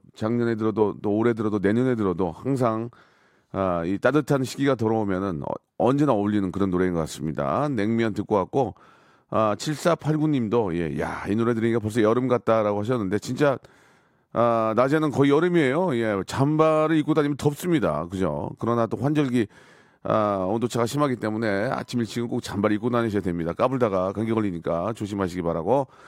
작년에 들어도 또 올해 들어도 내년에 들어도 항상 아, 이 따뜻한 시기가 돌아오면은 어, 언제나 어울리는 그런 노래인 것 같습니다. 냉면 듣고 왔고 아, 7489님도 예, 야, 이 노래 들으니까 벌써 여름 같다라고 하셨는데 진짜 아, 낮에는 거의 여름이에요. 예, 잠바를 입고 다니면 덥습니다. 그죠? 그러나 또 환절기 아, 온도차가 심하기 때문에 아침 일찍은 꼭 잠바를 입고 다니셔야 됩니다. 까불다가 감기 걸리니까 조심하시기 바라고.